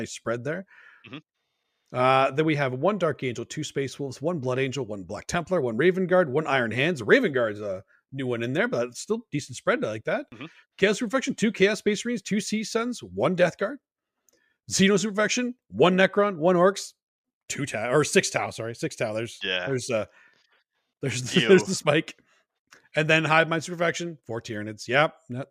spread there. Mm-hmm. Uh, then we have one Dark Angel, two Space Wolves, one Blood Angel, one Black Templar, one Raven Guard, one Iron Hands. Raven Guard's a new one in there, but it's still decent spread. I like that. Mm-hmm. Chaos Perfection, two Chaos Space Marines, two T Sons, one Death Guard. Xeno Superfaction, one Necron, one Orcs, two Tau, or six Tau, sorry, six Tau. There's, yeah. there's uh, there's the, there's the spike, and then Hive Mind Superfaction, four Tyranids. Yep, Yeah,